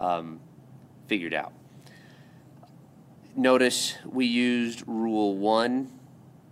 um, figured out. Notice we used rule one